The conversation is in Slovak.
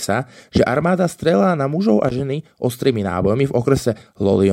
sa, že armáda strelá na mužov a ženy ostrými nábojmi v okrese Loliondo